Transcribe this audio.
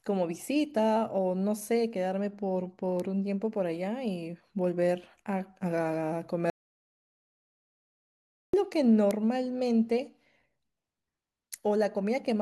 como visita o no sé, quedarme por, por un tiempo por allá y volver a, a- a comer lo que normalmente o la comida que